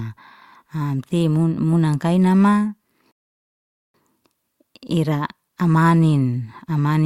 ante mu- muna kainama ira amanin, ira amanin,